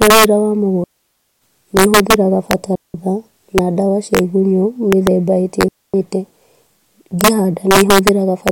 wĩra wa mũgũnda, nĩ hũthagĩra bataraitha na ndawa cia igunyu mĩthemba itiganĩte, ngĩhanda nĩ hũthagĩra